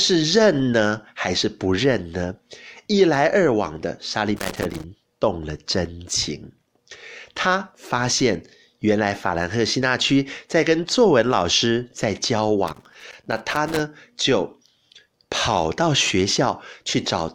是认呢还是不认呢？一来二往的，莎莉·麦特林动了真情，她发现原来法兰克西纳区在跟作文老师在交往，那她呢就。跑到学校去找